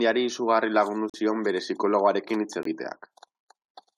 izugarri lagundu zion bere psikologoarekin hitz egiteak.